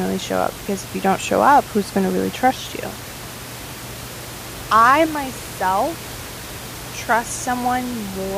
show up because if you don't show up, who's going to really trust you? I myself trust someone more